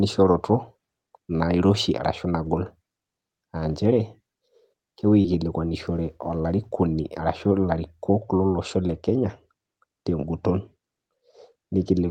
nairoshi arashu nagol anchere kepuoi aikilikwanishore olarikoni arashu ilarikok lolosho le kenya tenguton